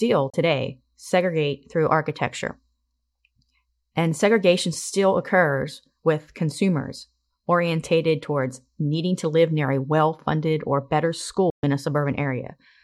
today segregate through architecture. And segregation still occurs with consumers orientated towards needing to live near a well funded or better school in a suburban area.